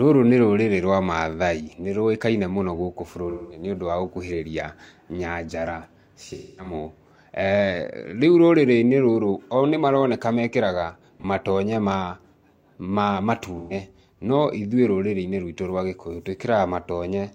Rũrũ nĩ rũrĩrĩ rwa maathai, nĩ rũĩkaine mũno gũkũ bũrũri-inĩ, nĩũndũ wa gũkuhĩrĩria nyanjara cia nyamũ. Rĩu rũrĩrĩ-nĩ rũrũ, o nĩ maroneka mekĩraga matonye ma matune, no ithuĩ, rũrĩrĩ-nĩ rwitũ rwa Gĩkũyũ, tũĩkĩraga matonye